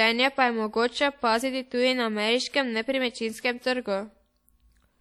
pa je mogoče opaziti tudi na ameriškem nepremičninskem trgu.